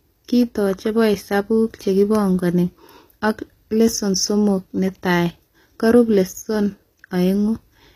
kitoo chebo hesabuk chekakibangan ak Lesson 3 netai, korub Lesson